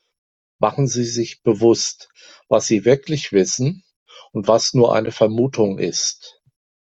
Machen Sie sich bewusst, was sie wirklich wissen und was nur eine Vermutung ist.